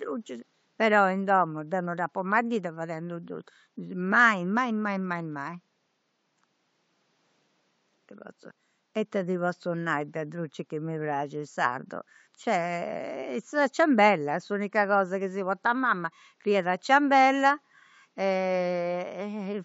drucis, però in domu deu non dd'apu mai bida fadendu drucis, mai mai mai mai mai. e ita ti potzu nai de drucis chi mi praxit sardo. ciambellas, s'unica cosa chi si portat mama fiat ciambella e e